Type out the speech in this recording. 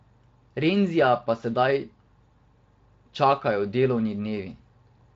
Renzija pa sedaj čakajo delovni dnevi.